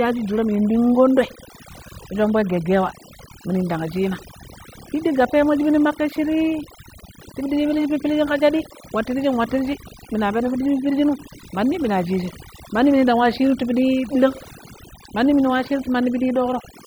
yashii jura minu ndang teɗon tei sha shomboi geggewa minu ndang china, piɗɗi gappai piɗɗi gappai shi minu pippilchi ti pidi pippilani ƙa chaɗi wattirshin-wattirshi minu peno piɗi shi wattirshinum manni minua chicim, mann inu wa chiru tiƙuram ɓirang manni minu nwa chiru ti manni piɗi ɗoƙro